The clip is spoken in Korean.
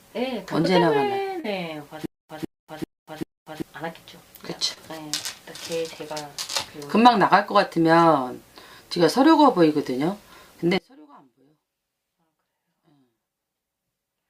네, 언제나 때문에 네, 왔어요. 안 왔겠죠. 그렇 네, 예, 제 제가 배 그 금방 나갈 것 같으면 제가 서류가 보이거든요. 근데 서류가 안 보여. 아 그래요. 응. 예.